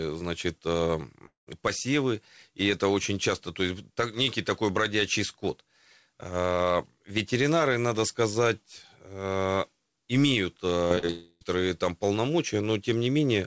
значит, э, посевы, и это очень часто, то есть так, некий такой бродячий скот. А, ветеринары, надо сказать, Э, имеют э, некоторые там полномочия, но тем не менее